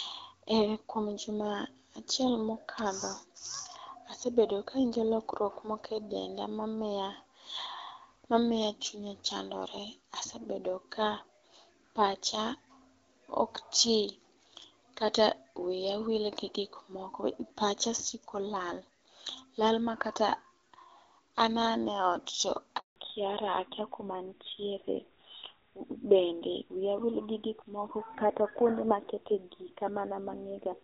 Kuom juma achiel mokadho asebedo kawinjo lokruok mokedenda mamiya mamiya chunya chandore . Asebedo ka pacha ok tii kata wiya wil gi gik moko. Pacha siko lal lal makata an mana e ot to akiara akia kama antiere. Bende wiya wil gi gik moko kata kuonde ma kete gika mana ma ng'ega